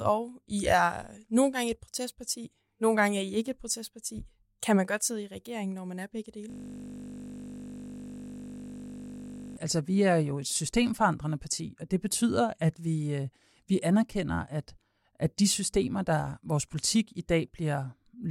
og. I er nogle gange et protestparti, nogle gange er I ikke et protestparti. Kan man godt sidde i regeringen, når man er begge dele? altså, vi er jo et systemforandrende parti, og det betyder, at vi, øh, vi anerkender, at, at de systemer, der vores politik i dag bliver